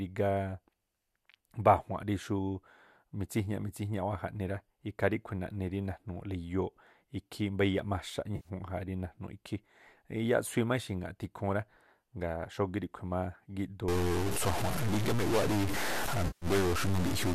rigá mbá ajua̱n rí xúú. mitsiꞌjñá, mitsiꞌjñá wáa̱ jaꞌne rá. Ikhaa ríꞌkhui̱ naꞌni rí najnu̱u̱la iyoo̱ꞌ, ikhí mbá iyaꞌ maxaꞌ ̱ñajuun ja rí najnu̱ꞌ ikhí, iyaꞌ suii má ixi̱ŋa̱ꞌ tikhuun rá. Ngaa̱ xógí ríkhui̱ gíꞌdoo tsú a̱jua̱nꞌ rígá má i̱ꞌwáꞌ rí na̱nguá e̱yo̱o̱ xúnii mbiꞌjiuu